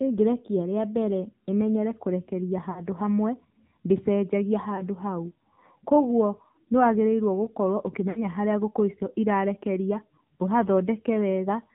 ĩngĩrekia rĩa mbere, imenyere kũrekeria handũ hamwe, ndĩ cenjagia handũ hau. Kogwo, nĩ wagĩrĩirwo gũkorwo ũkĩmenya harĩa ngũkũ icio irarekeria, ũhathondeke wega,